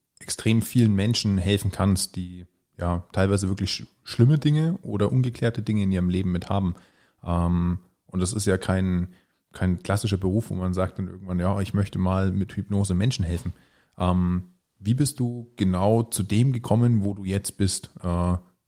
extrem vielen Menschen helfen kannst, die ja teilweise wirklich sch schlimme Dinge oder ungeklärte Dinge in ihrem Leben mit haben. Ähm, und das ist ja kein, kein klassischer Beruf, wo man sagt dann irgendwann, ja, ich möchte mal mit Hypnose Menschen helfen. Ähm, wie bist du genau zu dem gekommen, wo du jetzt bist, äh,